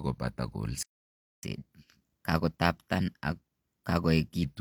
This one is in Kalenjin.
kakobata kolseet, kokataptan ak koekitu